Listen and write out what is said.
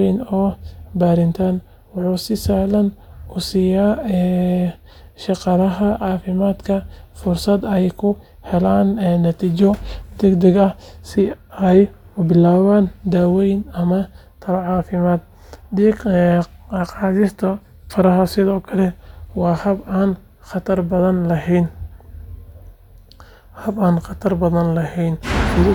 oo baadhitaan. Wuxuu si sahlan u siinayaa shaqaalaha caafimaadka fursad ay ku helaan natiijo degdeg ah si ay u bilaabaan daaweyn ama talo caafimaad. Dhiig qaadista faraha sidoo kale waa hab aan khatar badan lahayn, fudud.